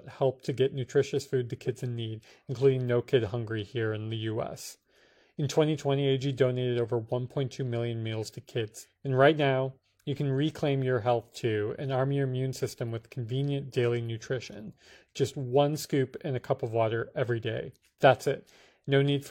help to get nutritious food to kids in need, including No Kid Hungry here in the US. In 2020, AG donated over 1.2 million meals to kids. And right now, you can reclaim your health too and arm your immune system with convenient daily nutrition. Just one scoop in a cup of water every day. That's it. No need for